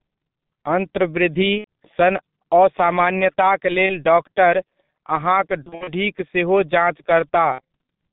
अंत्रवृद्धि सन असामान्यताक लेल डॉक्टर अहाँक ढोंढ़ीक सेहो जाञ्च करताह।